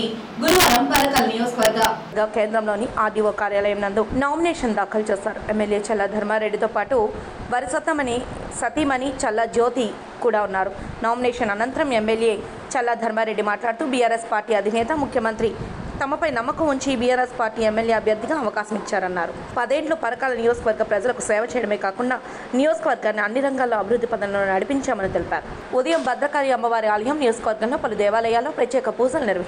గురువారం పరకల నియోజకవర్గ కేంద్రంలోని ఆర్డీఓ కార్యాలయం నందు నామినేషన్ దాఖలు చేశారు ఎమ్మెల్యే చల్ల ధర్మారెడ్డితో పాటు వరిసత్తమని సతీమణి చల్ల జ్యోతి కూడా ఉన్నారు నామినేషన్ అనంతరం ఎమ్మెల్యే చల్ల ధర్మారెడ్డి మాట్లాడుతూ బీఆర్ఎస్ పార్టీ అధినేత ముఖ్యమంత్రి తమపై నమ్మకం ఉంచి బీఆర్ఎస్ పార్టీ ఎమ్మెల్యే అభ్యర్థిగా అవకాశం ఇచ్చారన్నారు పదేండ్లు పరకాల నియోజకవర్గ ప్రజలకు సేవ చేయడమే కాకుండా నియోజకవర్గాన్ని అన్ని రంగాల్లో అభివృద్ధి పదంలో నడిపించామని తెలిపారు ఉదయం భద్రకాళి అమ్మవారి ఆలయం నియోజకవర్గంలో పలు దేవాలయాల్లో ప్రత్యేక పూజలు